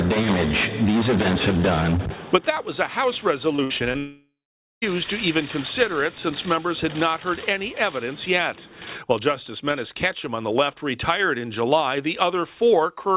damage these events have done. But that was a House resolution, and refused to even consider it since members had not heard any evidence yet. While Justice Menis Ketchum on the left retired in July, the other four current